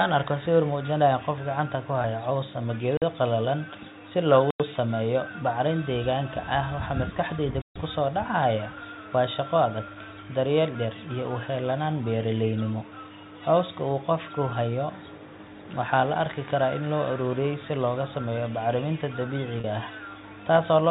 aan arko sawir muujinaya qof gacanta ku haya caws ama geedo qalalan si loogu sameeyo bacrin deegaanka ah, waxa maskaxdayda ku soo dhacaya waa shaqo adag, daryeel dhir iyo u heelnaan beeraleynimo. Cawska uu qofku hayo waxaa la arki karaa in loo ururiyey si looga sameeyo bacriminta dabiiciga ah, taasoo loo